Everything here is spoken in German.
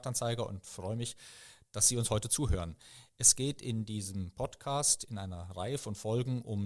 Stadtanzeiger und freue mich, dass Sie uns heute zuhören. Es geht in diesem Podcast in einer Reihe von Folgen um